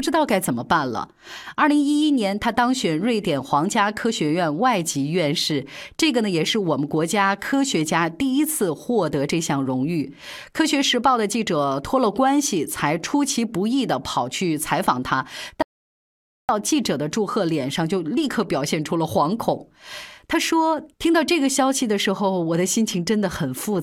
知道该怎么办了。二零一一年，他当选瑞典皇家科学院外籍院士，这个呢也是我们国家科学家第一次获得这项荣誉。科学时报的记者托了关系，才出其不意的跑去采访他，但到记者的祝贺，脸上就立刻表现出了惶恐。他说：“听到这个消息的时候，我的心情真的很复